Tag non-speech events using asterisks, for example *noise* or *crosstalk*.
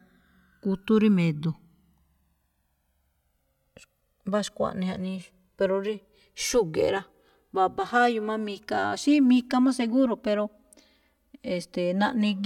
*noise* kutóon rí me̱do̱. *hesitation* mbá xkuaꞌnii jaꞌnii. Pero rí xúge̱ꞌ rá, vaba jáyu má mikaa, xíí mika má seguro, pero e̱ste̱e̱ naꞌne